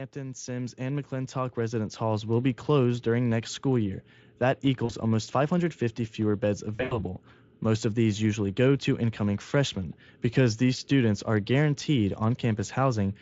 Hampton, Sims, and McClintock residence halls will be closed during next school year. That equals almost 550 fewer beds available. Most of these usually go to incoming freshmen. Because these students are guaranteed on campus housing,